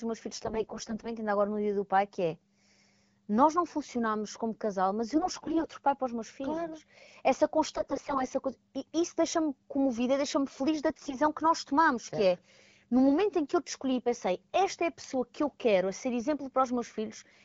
meus filhos também constantemente, ainda agora no dia do pai, que é nós não funcionámos como casal, mas eu não escolhi outro pai para os meus filhos. Claro. Essa constatação, essa coisa, e isso deixa-me comovida, deixa-me feliz da decisão que nós tomamos, certo. que é no momento em que eu te escolhi e pensei, esta é a pessoa que eu quero a ser exemplo para os meus filhos,